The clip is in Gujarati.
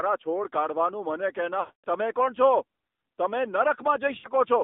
છોડ કાઢવાનું મને કહેનાર તમે કોણ છો? તમે નરકમાં જઈ શકો છો?